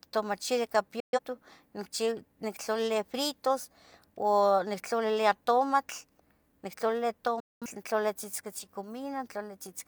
tomachili ica piotoh nictlolilia fritos o nictlolilia tomatl, nictlolilia tzitziquitzin comino, tzohtzocotzin